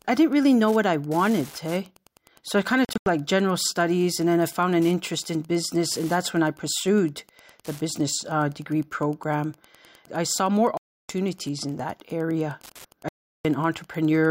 I didn't really know what I wanted to. So I kind of took like general studies and then I found an interest in business, and that's when I pursued the business uh, degree program. I saw more opportunities in that area. I an entrepreneur